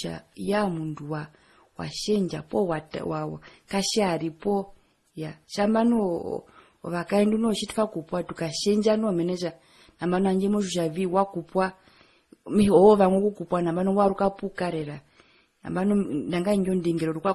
yaa omundu watjendja poo katjari poo tjamba noho oo ovakaendu noho tjitwakupwa tukatjendja nambano tjandje motjiwa kutjavii wakupwa ove oovanga okukupwa nambano waaruka pukarera nambano nangae indjo ndengero rukwao